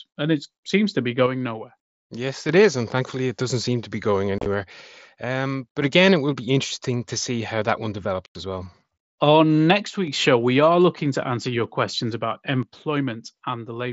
and it seems to be going nowhere. Yes, it is, and thankfully it doesn't seem to be going anywhere. Um, but again, it will be interesting to see how that one develops as well. On next week's show, we are looking to answer your questions about employment and the labour